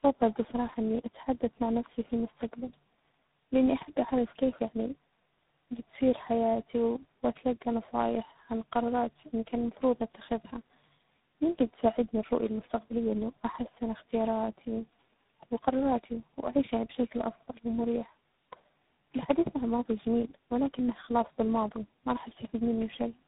أفظل بصراحة إني أتحدث مع نفسي في المستقبل لإني أحب أعرف كيف يعني بتسير حياتي وأتلجى نصايح عن قرارات أن كان مفروظ أتخذها يمكن تساعدني الرؤية المستقبلية أنو أحسن اختياراتي وقرراتي ،وأعيش يعني بشكل أفظل ومريح ،الحديث مع الماظي جميل ولكنه خلاص بالماظي ما راح استفيد منه شي